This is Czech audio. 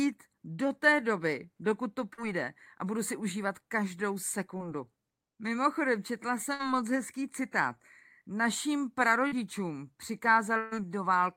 do té doby, dokud to půjde a budu si užívat každou sekundu. Mimochodem, četla jsem moc hezký citát. Naším prarodičům přikázali jít do války.